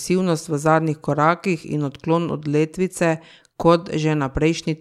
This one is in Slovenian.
agresivnosti v zadnjih korakih in odklon od letvice, kot že na prejšnji